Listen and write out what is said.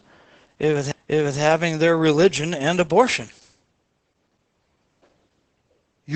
with having their religion and abortion.